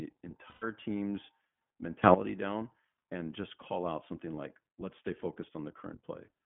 entire team's mentality down and just call out something like, let's stay focused on the current play